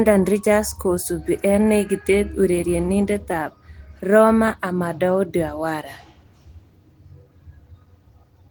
Brendan Ridgers kosubi eng negitet urerenindet ab Roma Amadou Diawara.